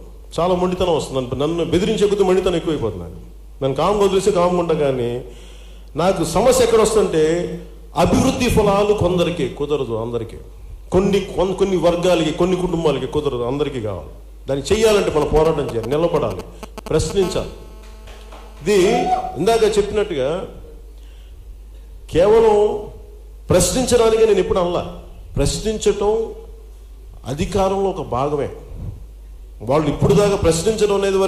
చాలా మొండితనం వస్తుంది నన్ను బెదిరించే కొద్ది మొండితనం ఎక్కువైపోతున్నాను నేను కామ్గా వదిలేసి కామ్గా కానీ నాకు సమస్య ఎక్కడ వస్తుంటే అభివృద్ధి ఫలాలు కొందరికి కుదరదు అందరికీ కొన్ని కొన్ని వర్గాలకి కొన్ని కుటుంబాలకి కుదరదు అందరికీ కావాలి దాన్ని చేయాలంటే మనం పోరాటం చేయాలి నిలబడాలి ప్రశ్నించాలి ఇది ఇందాక చెప్పినట్టుగా కేవలం ప్రశ్నించడానికి నేను ఎప్పుడు అనలా ప్రశ్నించటం అధికారంలో ఒక భాగమే వాళ్ళు ఇప్పుడు దాకా ప్రశ్నించడం అనేది